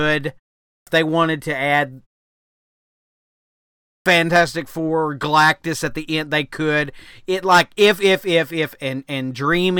could. If they wanted to add Fantastic Four, Galactus at the end, they could. It like if if if if and and dreaming,